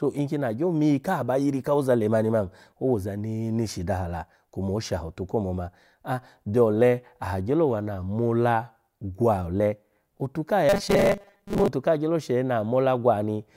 To nkini agyo miri ka ba yiri kaoza lemani man awoza neneshi da aha la kuma osha otu ko moma. A'h byo ole aha gyolo wa na mola ga ole, otu ka ya shehe, dumu otu ka gyo sheh na mola gwa mi